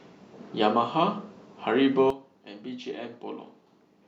Yamaha Haribo and B G M Polo